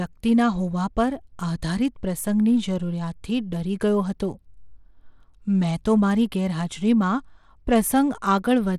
વ્યક્તિના હોવા પર આધારિત પ્રસંગની જરૂરિયાતથી ડરી ગયો હતો, મેં તો મારી ગેરહાજરીમાં પ્રસંગ આગળ